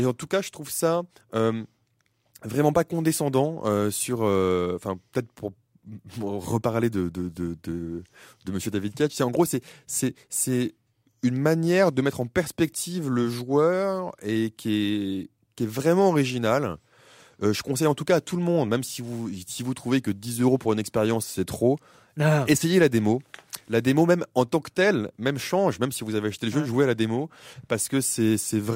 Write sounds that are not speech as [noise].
en tout cas, je trouve ça vraiment pas condescendant euh, sur, euh, enfin peut-être pour [laughs] reparler de, de, de, de, Monsieur David Cage, c'est en gros c'est c'est une manière de mettre en perspective le joueur et qui est, qui est vraiment originale. Euh, je conseille en tout cas à tout le monde, même si vous, si vous trouvez que 10 euros pour une expérience c'est trop, ah. essayez la démo. La démo, même en tant que telle, même change, même si vous avez acheté le jeu, jouer à la démo, parce que c'est